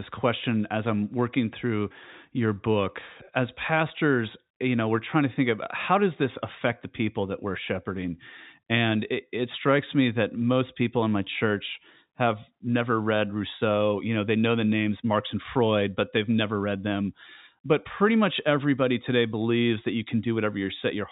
this question as I'm working through your book. As pastors, you know, we're trying to think about how does this affect the people that we're shepherding, and it, it strikes me that most people in my church have never read Rousseau. You know, they know the names Marx and Freud, but they've never read them. But pretty much everybody today believes that you can do whatever you set your